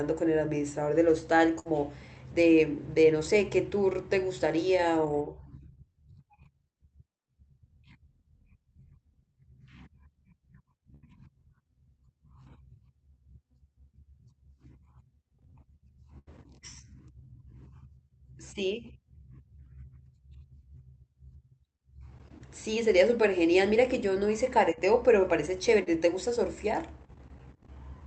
con el administrador del hostal, como de, de no sé, qué tour te gustaría o... Sí, sí, sería súper genial. Mira que yo no hice careteo, pero me parece chévere. ¿Te gusta surfear?